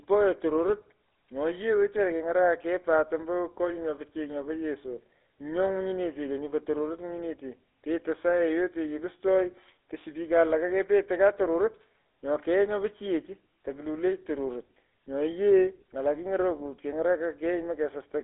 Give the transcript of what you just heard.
kpoyo tororot. nyo yee wechara kenya’araka kei pat ombo konyut nyo pichiy nyopo yese nyinyo ngwinyinete konyi po tororot ngwinyinete petei saa yoyote kepustoy. pishi piko walaka kepetei kaa tororot. Nyo keghaa nyo pichiyech tokululech tororot. Nya yee ng’ala kiny’orokut keny’araka kei mokesastakei.